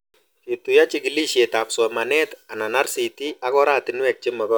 Ketuyo chikilishet ab somanet anan RCT ak oratinwek che